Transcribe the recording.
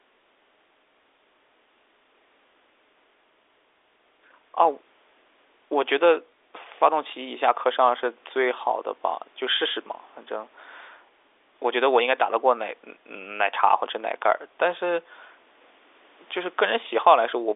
啊，我觉得发动机以下课上是最好的吧，就试试嘛。反正我觉得我应该打得过奶嗯奶茶或者奶盖儿，但是就是个人喜好来说，我